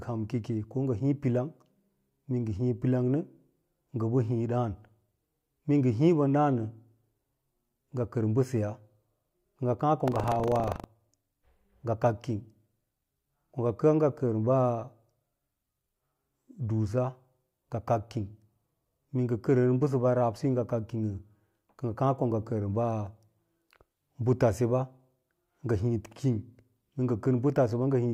hankakə ko ngə híí pilang, mee ngə híí pilang nə ngə ɓə hii dáán, mee ngə hii ɓən dáán nə ngə kər mbəseyaa, kə ngə káá ko ngə haa waa ngə kaka king, ko ngə káá ngap kər ɓaa-dusa ngə kak king, nee ngə kərən bəsəsa rab siyə, ngə kak king nən, kə ngə káá ko ngə kər mbə tase ba nga hii king, mee ngə kər mbə taseɓa nga hii